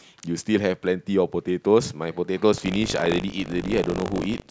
you still have plenty of potatoes my potatoes finish I already eat already I don't know who eat